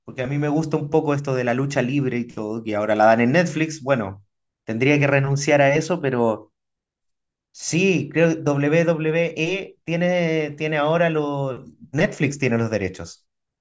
porque a mí me gusta un poco esto de la lucha libre y todo, que ahora la dan en Netflix, bueno, tendría que renunciar a eso, pero sí, creo que WWE tiene, tiene ahora los... Netflix tiene los derechos.